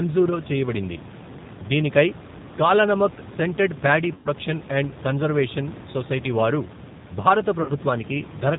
మంజూరు చేయబడింది, దీనికై Kalanamak scented paddy production and conservation society వారు భారత ప్రభుత్వానికి